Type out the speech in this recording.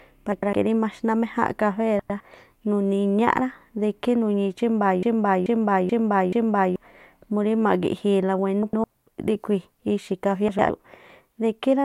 ́para que rí maxná méjánꞌ kafé, nuni̱ iñá rá de ikhí nuñii̱ chímba̱a̱ murí ma̱gi̱ꞌji̱i̱-la wénú ríꞌkhui̱ ixi̱ kafiáxuꞌ, de ikhí